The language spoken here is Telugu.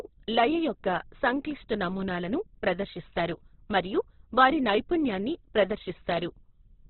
లయ యొక్క సంక్లిష్ట నమూనాలను ప్రదర్శిస్తారు మరియు వారి నైపుణ్యాన్ని ప్రదర్శిస్తారు.